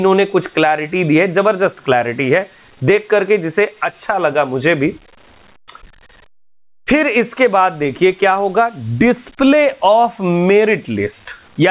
इन्होंने कुछ क्लैरिटी दी है जबरदस्त क्लैरिटी है देख करके जिसे अच्छा लगा मुझे भी फिर इसके बाद देखिए क्या होगा डिस्प्ले ऑफ मेरिट लिस्ट